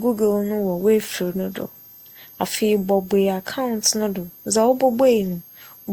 google no wͻ w'efir no do. Afei, bͻ buei aͻͻount no do. Dza obobuei no